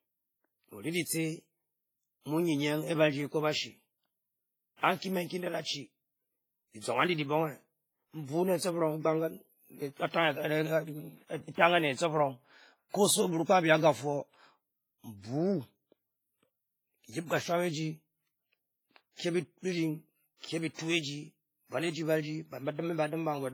ofu onyep casam nne je baami je a de le bouan